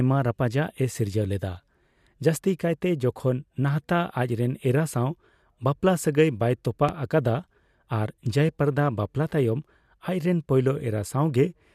ᱟᱭᱢᱟ ᱨᱟᱯᱟᱪᱟᱜ ᱮ ᱥᱤᱨᱡᱟᱹᱣ ᱞᱮᱫᱟ, ᱡᱟᱥᱛᱤ ᱠᱟᱭᱛᱮ ᱡᱮᱠᱷᱚᱱ ᱱᱟᱦᱛᱟ ᱟᱡ ᱨᱮᱱ ᱮᱨᱟ ᱥᱟᱣ ᱵᱟᱯᱞᱟᱥᱟᱹᱜᱟᱹᱭ ᱵᱟᱭ ᱛᱚᱯᱟᱜ ᱟᱠᱟᱫᱟ ᱟᱨ ᱡᱚᱭᱟ ᱯᱨᱚᱫᱟ ᱵᱟᱯᱞᱟ ᱛᱟᱭᱚᱢ ᱟᱡᱨᱮᱱ ᱯᱳᱭᱞᱳ ᱮᱨᱟ ᱥᱟᱣᱜᱮ